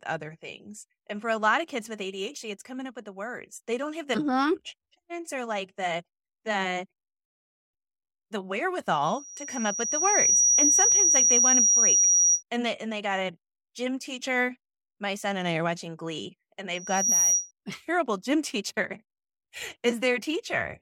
other things. And for a lot of kids with ADHD, it's coming up with the words. They don't have the mm-hmm. parents or like the the the wherewithal to come up with the words. And sometimes like they want to break. And they and they got a gym teacher. My son and I are watching Glee and they've got that terrible gym teacher is their teacher.